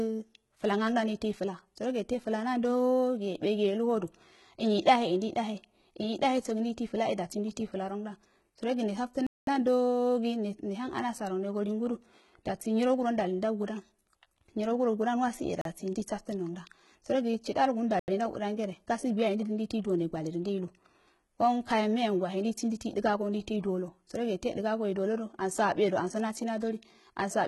flan angdan ndeifto fla sərogi yeto ye fla nadogi yaɓegi yeluhodu yen yai ɗahe e ndai dahesogi ndeito fla e dasi ndei toi flaro ndang sərogi nesaftən nadogi nehamg amousa rongneɗo lingudu dasi nywogu ndali e ndaugədani nyirogugədan iwasi e dasi andeisaftən nongidang sərogi chiedarogu ndalli e ndau dədangere gasugu yahe ndeidimi ndeito duwone gwaledu ndeilu wang karyan miyayen guwahe ndeisi ndeito dəgogo nedetoi duwallo sərogi yeto e dəgago yeduwolodo anso aɓedu ambo nasi nadoli aɓedu